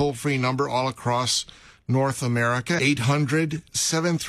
free number all across North America, 800